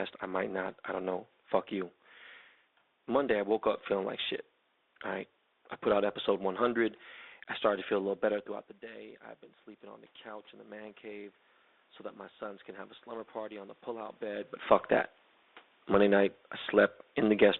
I might not. I don't know. Fuck you. Monday, I woke up feeling like shit. All right. I put out episode 100. I started to feel a little better throughout the day. I've been sleeping on the couch in the man cave so that my sons can have a slumber party on the pull-out bed, but fuck that. Monday night, I slept in the guest